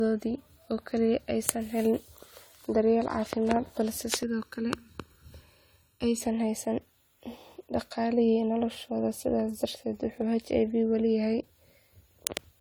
shaqadoodii oo keliya aysan helin daryeel caafimaad balse sidoo kale aysan haysan dhaqaalihii noloshooda sidaas darteed wuxuu HIV weli yahay